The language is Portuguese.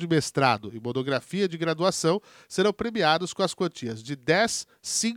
de mestrado e monografia de graduação serão premiados com as quantias de 10, 5